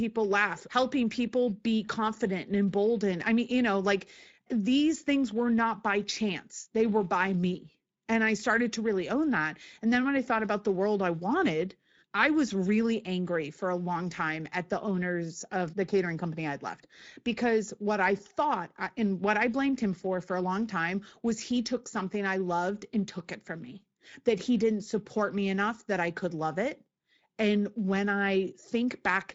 people laugh, helping people be confident and emboldened. I mean, you know, like these things were not by chance, they were by me. And I started to really own that. And then when I thought about the world I wanted, I was really angry for a long time at the owners of the catering company I'd left because what I thought and what I blamed him for for a long time was he took something I loved and took it from me, that he didn't support me enough that I could love it. And when I think back